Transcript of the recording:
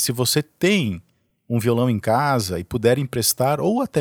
se você tem um violão em casa e puder emprestar ou até